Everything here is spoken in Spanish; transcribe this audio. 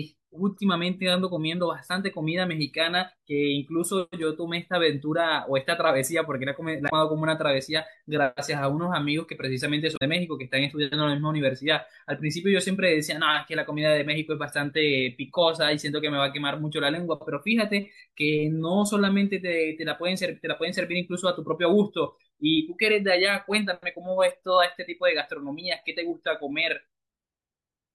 últimamente ando comiendo bastante comida mexicana que incluso yo tomé esta aventura o esta travesía, porque la, come- la tomado como una travesía gracias a unos amigos que precisamente son de México, que están estudiando en la misma universidad. Al principio yo siempre decía, no, es que la comida de México es bastante eh, picosa y siento que me va a quemar mucho la lengua, pero fíjate que no solamente te, te la pueden ser- te la pueden servir incluso a tu propio gusto. Y tú que eres de allá, cuéntame cómo es todo este tipo de gastronomía, qué te gusta comer.